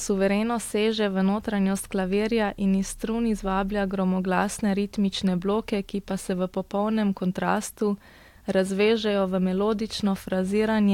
suvereno seže v notranjost klavirja in iz strun izvablja gromoglasne ritmične bloke, ki pa se v popolnem kontrastu razvežejo v melodično fraziranje